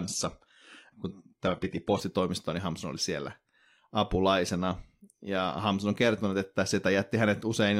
kanssa. Kun tämä piti postitoimistoa, niin Hamson oli siellä apulaisena. Ja Hamson on kertonut, että setä jätti hänet usein